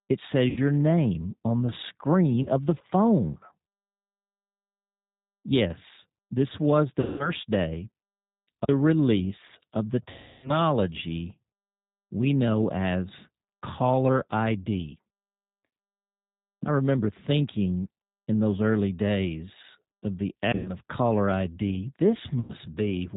It says your name on the screen of the phone. Yes, this was the first day of the release of the technology we know as caller ID. I remember thinking in those early days of the advent of caller ID, this must be